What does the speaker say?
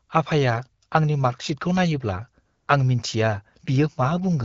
आफाया आंनि मार्कशीटखौ नायोब्ला, आं मिन्थिया बियो मा बुंगोन।